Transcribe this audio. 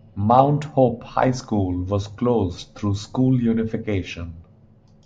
Mount Hope High School was closed through school unification.